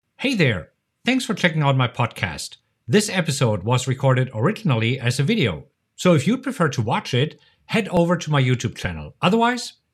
Hey there! Thanks for checking out my podcast. This episode was recorded originally as a video, so if you'd prefer to watch it, head over to my YouTube channel. Otherwise,